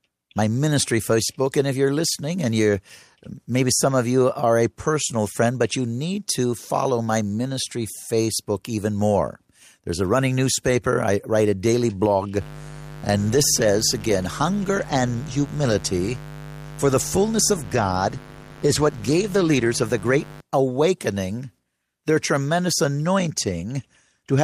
my ministry Facebook. And if you're listening and you're maybe some of you are a personal friend, but you need to follow my ministry Facebook even more. There's a running newspaper, I write a daily blog. And this says again, hunger and humility for the fullness of God is what gave the leaders of the Great Awakening their tremendous anointing to have